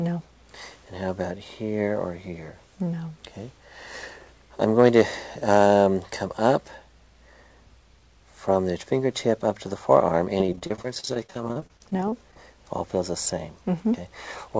No. And how about here or here? No. Okay. I'm going to um, come up from the fingertip up to the forearm. Any differences as I come up? No. All feels the same. Mm -hmm. Okay.